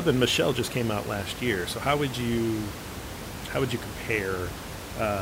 and Michel just came out last year. So how would you how would you compare uh,